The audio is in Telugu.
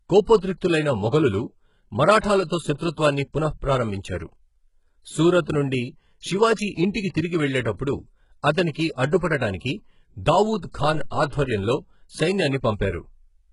కోపోద్రిక్తులైన మొఘలులు మరాఠాలతో శత్రుత్వాన్ని పునఃప్రారంభించారు, సూరత్ నుండి శివాజీ ఇంటికి తిరిగి వెళ్ళేటప్పుడు అతనికి అడ్డుపడటానికి దావూద్ ఖాన్ ఆధ్వర్యంలో సైన్యాన్ని పంపారు,